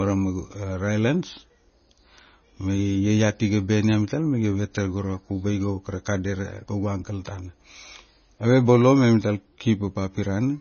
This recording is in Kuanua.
marama ailans ma ia iat iga ben ia mital ma iga vetar go ra kubai go ka ra kadere, kaugu angkel tana. Ave bolo ma mital ki papa pirana,